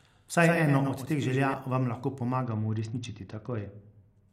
Vsaj eno od teh želja vam lahko pomagamo uresničiti takoj!